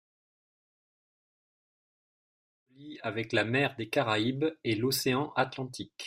Le canal de Panama le relie avec la mer des Caraïbes et l'océan Atlantique.